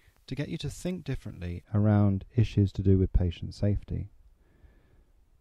to get you to think differently around issues to do with patient safety.